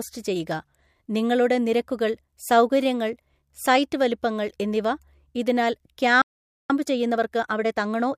post ചെയ്യുക, നിങ്ങളുടെ നിരക്കുകൾ, സൌകര്യങ്ങൾ, സൈറ്റ് വലുപ്പങ്ങൾ എന്നിവ, ഇതിനാൽ ക്യാമ്പ് ചെയ്യുന്നവർക്കു അവിടെ തങ്ങണോ